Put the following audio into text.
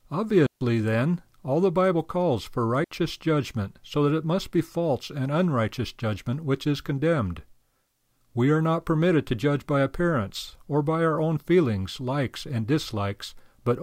Obviously then, all the Bible calls for righteous judgment, so that it must be false and unrighteous judgment which is condemned. We are not permitted to judge by appearance, or by our own feelings, likes, and dislikes, but